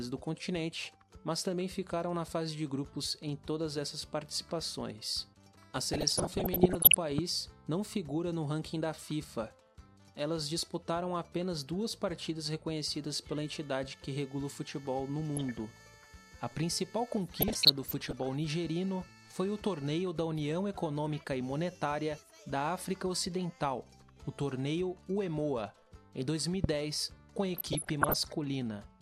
do continente, mas também ficaram na fase de grupos em todas essas participações. A seleção feminina do país não figura no ranking da FIFA. Elas disputaram apenas duas partidas reconhecidas pela entidade que regula o futebol no mundo. A principal conquista do futebol nigerino foi o torneio da União Econômica e Monetária da África Ocidental, o torneio UEMOA, em 2010, com a equipe masculina.